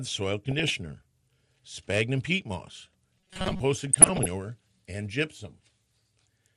soil conditioner, sphagnum peat moss, composted cow manure, and gypsum.